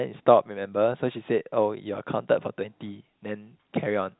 then it stopped remember so she said oh you are accounted for twenty then carry on